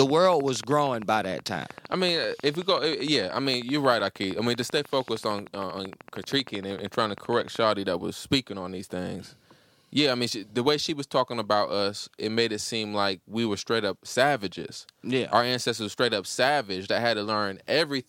world was growing by that time. I mean, uh, if we go, uh, yeah, I mean, you're right, Ahki. I mean, to stay focused on uh, on critiquing and, and, trying to correct Shadi that was speaking on these things. Yeah, I mean, she, the way she was talking about us, it made it seem like we were straight up savages. Yeah, our ancestors were straight up savage that had to learn everything